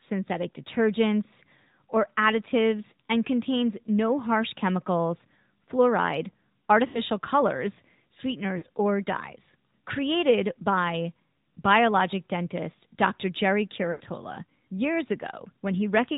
synthetic detergents, or additives and contains no harsh chemicals fluoride, artificial colors, sweeteners, or dyes. Created by biologic dentist Dr. Gerry Curatola years ago when he recognized